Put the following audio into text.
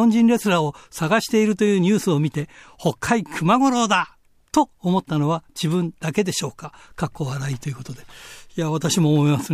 本人レスラーを探しているというニュースを見て北海熊五郎だと思ったのは自分だけでしょうかかっこ笑いということでいや私も思います